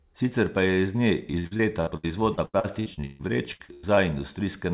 Sicer pa je iz nje izvzeta proizvodnja plastičnih vrečk za industrijske